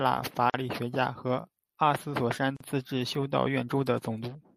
腊法理学家和阿索斯山自治修道院州的总督。